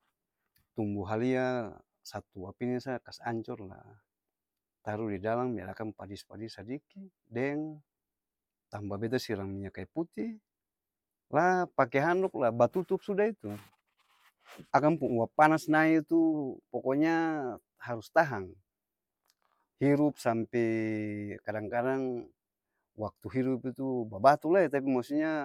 Tumbu halia satu apa ini sa kas ancor la taro di dalam biar akang padis-padis sadiki deng, tamba beta siram minya kayu puti, laa pake handok la ba tutup suda itu akang pung uap panas nae tu poko nya harus tahang, hirup sampee kadang-kadang waktu hirup itu babatu lai tapi maksudnya